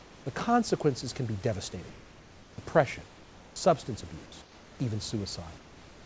the consequences can be devastating depression, substance abuse, even suicide.